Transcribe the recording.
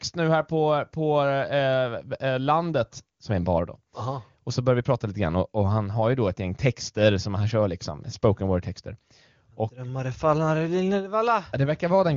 nu här på, på eh, eh, landet, som är en bar då. Aha. Och så börjar vi prata lite grann och, och, han har ju då ett gäng texter som han kör liksom, spoken word-texter. Och, Drömmare fallare valla... Det verkar vara den